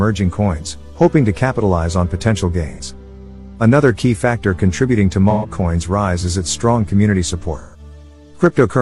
emerging coins, hoping to capitalize on potential gains. Another key factor contributing to MogCoin's rise is its strong community support. Cryptocurrencies